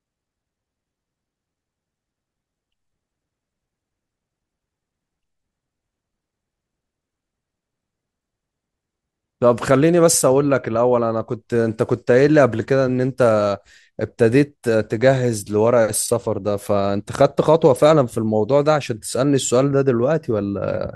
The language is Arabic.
طب خليني بس اقول لك الاول انا كنت انت كنت قايل لي قبل كده ان انت ابتديت تجهز لورق السفر ده فانت خدت خطوة فعلا في الموضوع ده عشان تسألني السؤال ده دلوقتي ولا